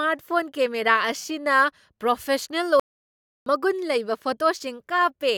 phone camera ꯑꯁꯤꯅ professional ꯃꯒꯨꯟ ꯂꯩꯕ ꯐꯣꯇꯣꯁꯤꯡ ꯀꯥꯞꯄꯦ